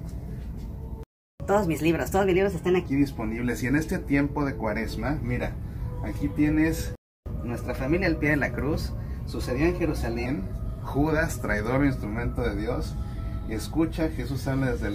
todos mis libros. Todos mis libros están aquí disponibles. Y en este tiempo de cuaresma, mira, aquí tienes Nuestra familia al pie de la cruz, Sucedió en Jerusalén, Judas, traidor instrumento de Dios. Escucha, Jesús habla desde